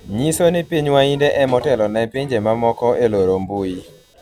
nyiso ni piny wainde ema otelo ne pinje mamoko e loro mbui